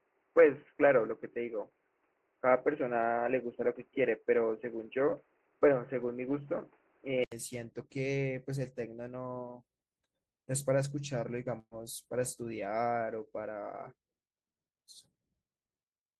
Pues claro, lo que te digo, cada persona le gusta lo que quiere, pero según yo, bueno, según mi gusto, eh, siento que pues el tecno no, no es para escucharlo, digamos, para estudiar o para...